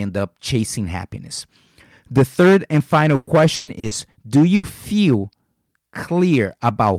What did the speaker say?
end up chasing happiness. The third and final question is Do you feel clear about